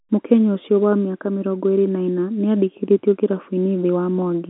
Mũkenya ũcio wa mĩaka mĩrongo ĩrĩ na ĩna nĩandĩkithĩtio kĩrabuinĩ thĩ wa Mwangi